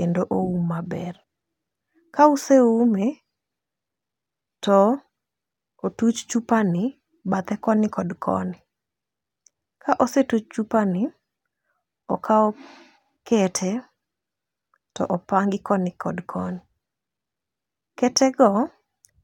kendo oume maber. Ka oseume to otuch chupani bathe koni kod koni. Ka osetuch chupani, to okaw kete to opangi koni kod koni. Kete go,